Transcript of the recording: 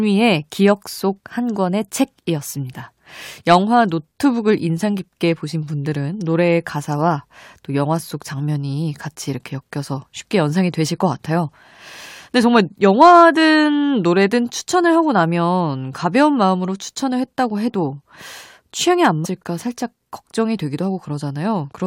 원위의 기억 속 한 권의 책이었습니다. 영화 노트북을 인상 깊게 보신 분들은 노래의 가사와 또 영화 속 장면이 같이 이렇게 엮여서 쉽게 연상이 되실 것 같아요. 근데 정말 영화든 노래든 추천을 하고 나면 가벼운 마음으로 추천을 했다고 해도 취향이 안 맞을까 살짝 걱정이 되기도 하고 그러잖아요.